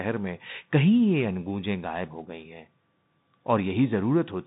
शहर में कहीं ये अनगूंजें गायब हो गई हैं और यही ज़रूरत होती